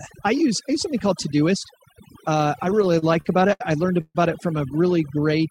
I use I use something called Todoist uh, I really like about it. I learned about it from a really great